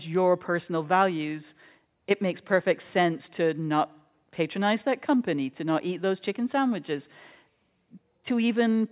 your personal values, it makes perfect sense to not patronize that company, to not eat those chicken sandwiches, to even